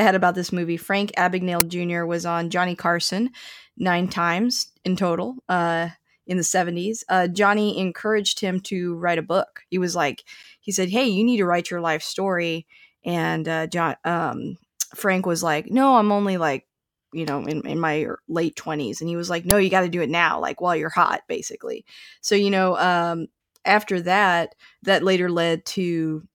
had about this movie Frank Abagnale Jr. was on Johnny Carson, nine times in total uh, in the 70s. Uh, Johnny encouraged him to write a book. He was like, he said, Hey, you need to write your life story. And uh, John, um, Frank was like, No, I'm only like, you know, in, in my er, late 20s. And he was like, No, you got to do it now, like while you're hot, basically. So, you know, um, after that, that later led to